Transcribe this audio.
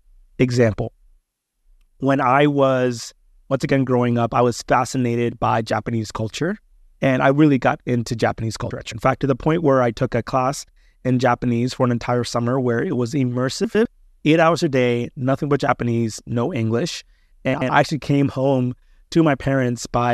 Example When I was, once again, growing up, I was fascinated by Japanese culture and I really got into Japanese culture. In fact, to the point where I took a class in Japanese for an entire summer where it was immersive, eight hours a day, nothing but Japanese, no English. And I actually came home to my parents by